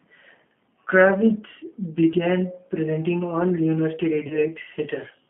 Kravitz began presenting on University Radio Exeter.